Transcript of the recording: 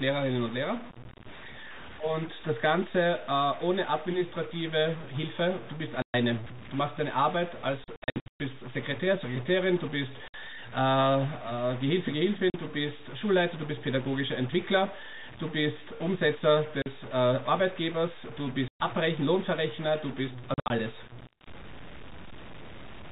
Lehrerinnen und Lehrer. Und das Ganze äh, ohne administrative Hilfe. Du bist alleine. Du machst deine Arbeit als eins. Du bist Sekretär, Sekretärin, du bist äh, äh, Gehilfe, Gehilfin, du bist Schulleiter, du bist pädagogischer Entwickler, du bist Umsetzer des äh, Arbeitgebers, du bist Abrechen, Lohnverrechner, du bist also alles.